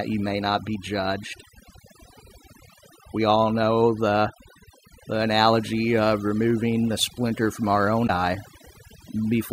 you may not be judged. We all know the, the analogy of removing the splinter from our own eye before